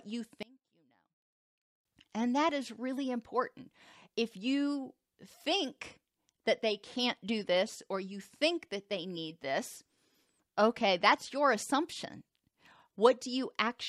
you think you know? And that is really important. If you think that they can't do this or you think that they need this, okay, that's your assumption. What do you actually